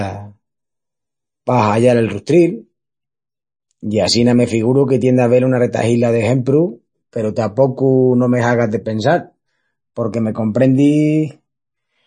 pa hallal el rustril. I assina me figuru que tien d'avel una retahila d'exemprus peru tapocu no me hagas de pensal porque me comprendis